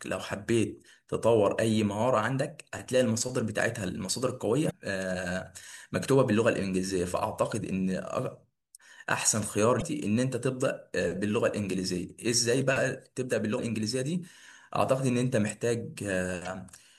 لو حبيت تطور أي مهارة عندك هتلاقي المصادر بتاعتها المصادر القوية آه، مكتوبة باللغة الإنجليزية فأعتقد إن أ- أحسن خيار دلوقتي إن أنت تبدأ آه، باللغة الإنجليزية إزاي بقى تبدأ باللغة الإنجليزية دي أعتقد إن أنت محتاج آه،